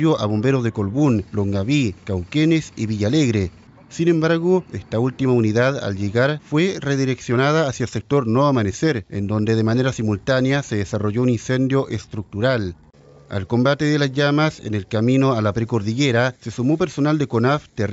a bomberos de Colbún, Longaví, Cauquenes y Villalegre. Sin embargo, esta última unidad al llegar fue redireccionada hacia el sector No Amanecer, en donde de manera simultánea se desarrolló un incendio estructural. Al combate de las llamas en el camino a la precordillera se sumó personal de CONAF